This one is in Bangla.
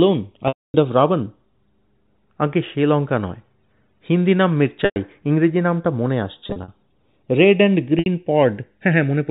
সিলোন অফ রাবণ আঙ্কে সে লঙ্কা নয় হিন্দি নাম মির্চাই ইংরেজি নামটা মনে আসছে না রেড অ্যান্ড গ্রিন পড হ্যাঁ হ্যাঁ মনে